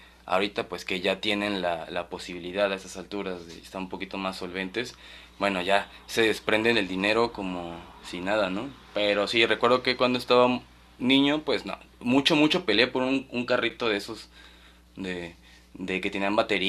ahorita pues que ya tienen la, la posibilidad a esas alturas, de- están un poquito más solventes. Bueno, ya se desprenden el dinero como si nada, ¿no? Pero sí, recuerdo que cuando estaba niño, pues no, mucho, mucho peleé por un, un carrito de esos de, de que tenían